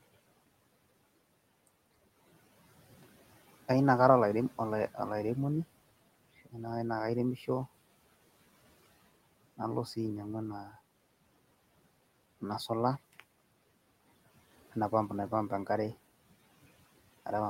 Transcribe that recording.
kayieu naa kara olairemoni, ashu enaa kairemisho, naa kalo sii ainyiang'u ena solar wena pump nai pump enkare, areu